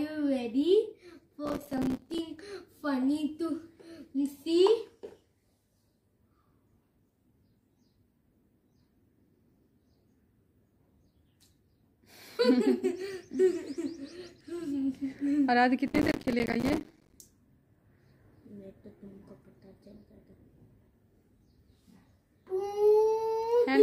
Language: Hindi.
you ready for something funny to see. और आज कितने देर खेलेगा ये हैंड